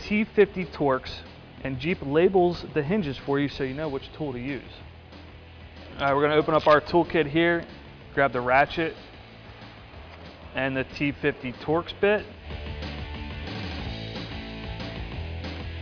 T50 Torx and Jeep labels the hinges for you so you know which tool to use. All right, we're gonna open up our toolkit here, grab the ratchet and the T50 Torx bit.